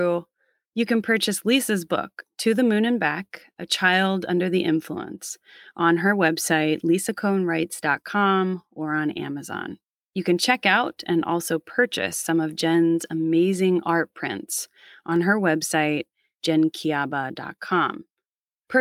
You can purchase Lisa's book, To the Moon and Back A Child Under the Influence, on her website, lisakohnwrites.com, or on Amazon. You can check out and also purchase some of Jen's amazing art prints on her website, jenkiaba.com. Per